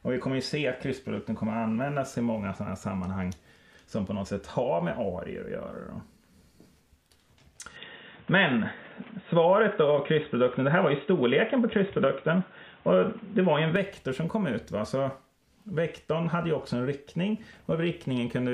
Och vi kommer ju se att kryssprodukten kommer användas i många sådana här sammanhang som på något sätt har med arier att göra. Då. Men svaret då av kryssprodukten, det här var ju storleken på kryssprodukten och det var ju en vektor som kom ut. Va? Så Vektorn hade ju också en riktning och riktningen kunde